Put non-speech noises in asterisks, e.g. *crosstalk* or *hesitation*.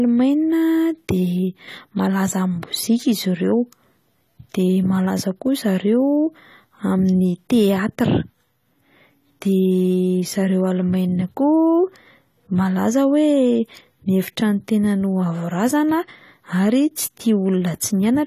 Allemagne a de malaza amin'ny mozika izy ireo, de malaza koa zareo amin'ny teatra, de *hesitation* zareo Allemagne koa malaza hoe mihevitra ny tenany ho avo razana ary tsy tia olona tsy nianatra